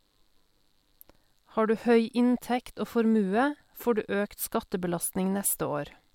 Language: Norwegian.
Har du høy inntekt og formue, får du økt skattebelastning neste år.